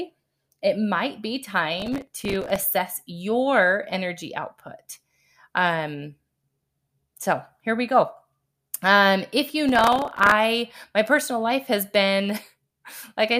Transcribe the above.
it might be time to assess your energy output. Um, so here we go. Um, if you know, I my personal life has been, like I